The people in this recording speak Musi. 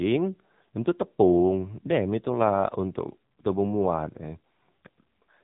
dem tu tepung, dem itu la ontok toboh moat e.